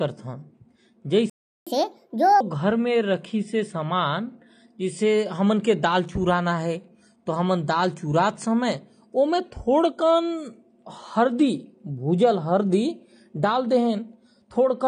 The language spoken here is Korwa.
कर थन। जैसे घर में डाल चुराना है तो ओमे थोड़ कन घी, हल्दी, जीरा उपयोग